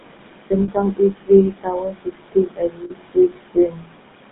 Sengkang East Way Tower fifteen and Nee Soon Spring